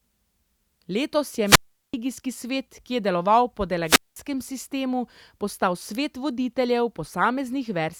Letos je medreligijski svet, ki je deloval po delegatskem sistemu, postal svet voditeljev posameznih